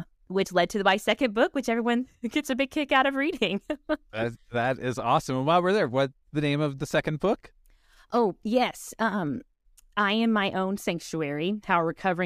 Which led to my second book, which everyone gets a big kick out of reading. that, that is awesome. And while we're there, what the name of the second book? Oh, yes. Um, I am my own sanctuary, how a recovering